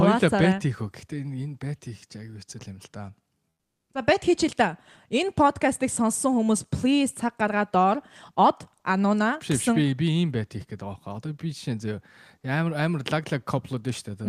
хуваалцаарай. Хоёул байт хийх үү. Гэтэ энэ энэ байт хийх чи аягүй хэцүү юм л да. За байт хийчихэл да. Энэ подкастыг сонссон хүмүүс please цаг гаргаад доор од ануна гэсэн. Би би ийм байт хийх гэдэг байгаа. Одоо би жишээ зөө амар амар лаг лаг коплод шүү дээ.